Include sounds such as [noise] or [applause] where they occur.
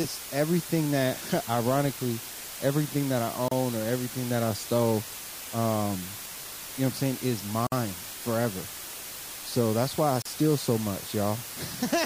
this everything that [laughs] ironically, everything that I own or everything that I stole, um, you know what I'm saying, is mine forever. So that's why I steal so much, y'all. [laughs]